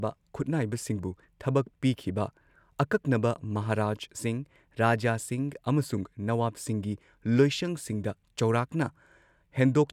ꯈꯨꯠꯅꯥꯏꯕꯁꯤꯡꯕꯨ ꯊꯕꯛ ꯄꯤꯈꯤꯕ ꯑꯀꯛꯅꯕ ꯃꯍꯥꯔꯥꯖꯁꯤꯡ, ꯔꯥꯖꯥꯁꯤꯡ ꯑꯃꯁꯨꯡ ꯅꯋꯥꯕꯁꯤꯡꯒꯤ ꯂꯣꯏꯁꯪꯁꯤꯡꯗ ꯆꯥꯎꯔꯥꯛꯅ ꯍꯦꯟꯗꯣꯛꯇꯅ